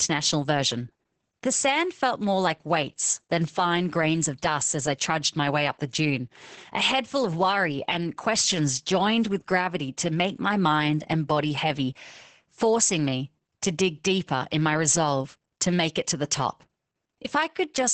International Version. The sand felt more like weights than fine grains of dust as I trudged my way up the dune, a head full of worry and questions joined with gravity to make my mind and body heavy, forcing me to dig deeper in my resolve to make it to the top. If I could just